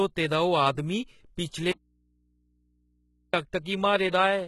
खड़्ना ओह् आदमी पिछले टकटकी मारे दा ऐ।